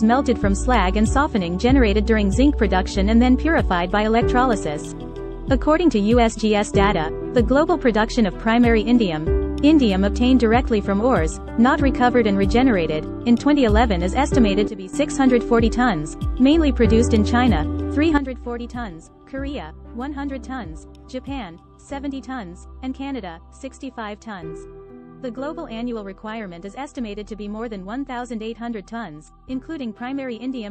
melted from slag and softening generated during zinc production and then purified by electrolysis. According to USGS data, the global production of primary indium, indium obtained directly from ores, not recovered and regenerated, in 2011 is estimated to be 640 tons, mainly produced in China, 340 tons, Korea, 100 tons, Japan, 70 tons, and Canada, 65 tons. The global annual requirement is estimated to be more than 1,800 tons, including primary indium